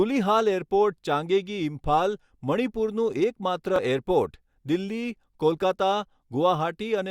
Tulihal airport, Changangei, Imphal, મણિપુરનું એકમાત્ર airport, Delhi, Kolkata, Guwahati અને